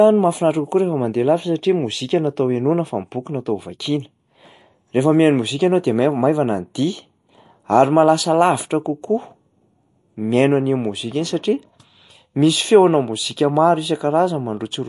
no mahafinaritra kokoa rehefa mandeha lavitra satria mozika natao hohenoina fa ny boky natao ho vakiana. Rehefa mihaino mozika ianao de mai- maivana ny dia ary mahalasa lavitra kokoa mihaino an'iny mozika iny satria misy feonà mozika maro isan-karazany mandrotsirotsy